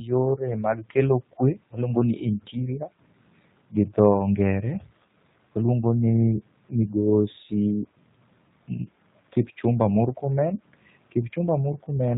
yore mag kelo kwe waluongo ni interior gi dho ngere, waluongo ni migosi Kipchumba Murkomen. Kipchumba Murkomen